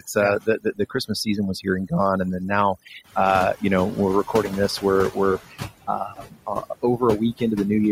it's uh, yeah. the, the, the Christmas season was here and gone, and then now, uh, you know, we're recording this. We're we're um, uh, over a week into the new